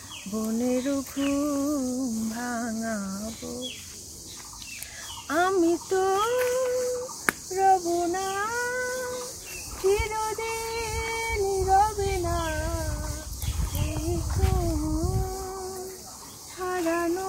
বনেরও ঘুম ভাঙাবো আমি তো